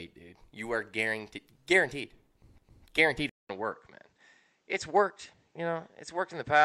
dude. You are guaranteed. Guaranteed. Guaranteed, it's gonna work, man it's worked. You know, it's worked in the past